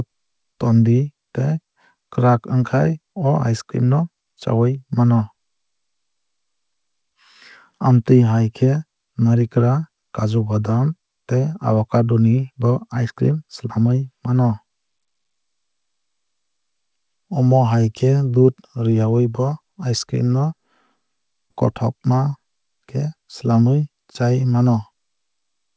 tondi tei kwrak wngkhai o ice crean no chawui mano. Amtwui hai khe narikra kajubadam tei avocado ni bo ice cream swlamwui mano. Omo hai khe dudh rwyawui bo ice cream no kothokma khe swlamwui chai mano.